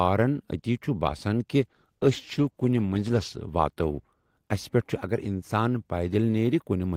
horn اتی چھُ باسن کہِ أسۍ چھِ کُنہِ منٛزۍلس واتو أسۍ اتھ پٮ۪ٹھ اگر انسان پایدٔلۍ نیرِ کُنہِ